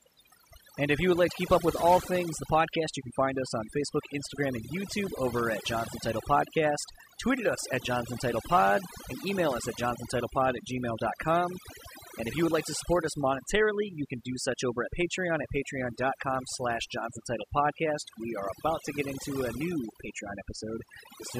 And if you would like to keep up with all things the podcast, you can find us on Facebook, Instagram, and YouTube over at Johnson Title Podcast. Tweeted us at Johnson Title Pod and email us at johnsontitlepod at gmail.com. And if you would like to support us monetarily, you can do such over at Patreon at patreon.com slash Johnson Title Podcast. We are about to get into a new Patreon episode as soon